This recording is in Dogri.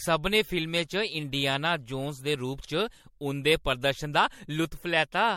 सभनें फिल्में च इंडियाना जोन्स दे रूप च उंʼदे प्रदर्शन दा लुत्फ लैता।